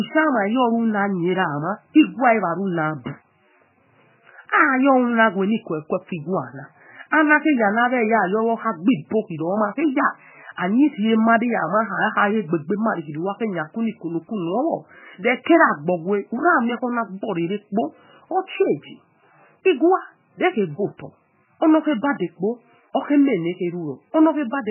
ikpishaima airoruna khe ama ughuana, auaghe yola kha aibi-ibo nina gheya aikheri-amer yama akhe mare la'khe our quli- quolo quolo yowo. rekie agboghue, ura me wiagbokpo orchangh ughua ekhe voto orhoghe vade kpo okhe eme na leghe ruro or loghe bade